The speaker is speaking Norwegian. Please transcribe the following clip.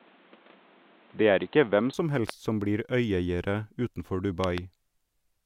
Det er ikke hvem som helst som blir øyeiere utenfor Dubai.